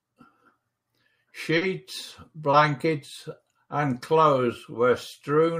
Sheets, blankets, and clothes were strewn